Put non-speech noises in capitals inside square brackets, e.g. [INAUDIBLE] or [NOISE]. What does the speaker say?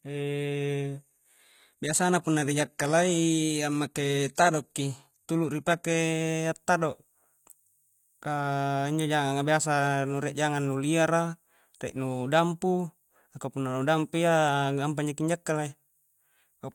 [HESITATION] biasana punna ri jakkalai ammake tado'ki, tulu ri pake a'tado, kaa injo jangang a biasa nu rie jangang nu liara, rie nu dampu, mingka punna nu dampu iya nu gampang jaki anjakkala i, mingka